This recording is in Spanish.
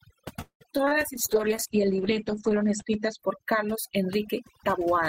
Todas las historias y el Libreto fueron escritas por Carlos Enrique Taboada.